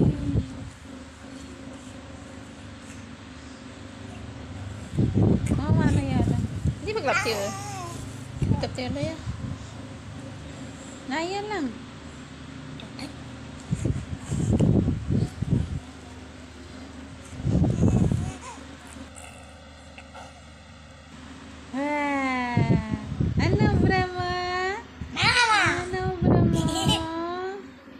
Ah, mama na yata. Hindi maglap tiyo. Maglap tiyo na yan. Naya lang.